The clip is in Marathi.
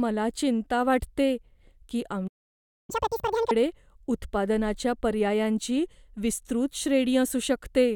मला चिंता वाटते की आमच्या प्रतिस्पर्ध्यांकडे उत्पादनाच्या पर्यायांची विस्तृत श्रेणी असू शकते.